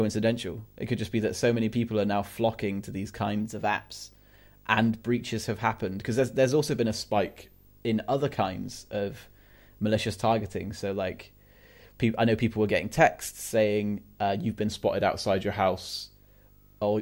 coincidental it could just be that so many people are now flocking to these kinds of apps and breaches have happened because there's there's also been a spike in other kinds of malicious targeting so like I know people were getting texts saying uh, you've been spotted outside your house or